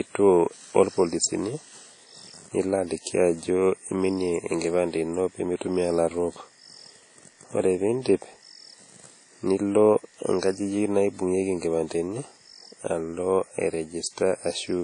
enkituo orpolisini nilo aliki ajo iminie enkipande ino pee mitumia ilaruok. Oree piindip nilo nkajijik naibung'ieki nkipandeni alo ai register ashu